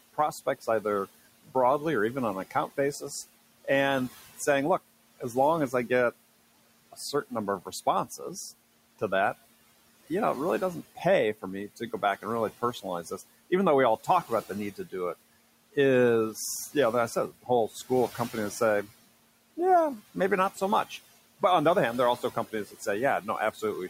prospects either broadly or even on an account basis, and saying, look, as long as I get a certain number of responses to that, you know, it really doesn't pay for me to go back and really personalize this, even though we all talk about the need to do it. Is, yeah, you know, that I said, the whole school of companies say, yeah, maybe not so much. But on the other hand, there are also companies that say, yeah, no, absolutely, we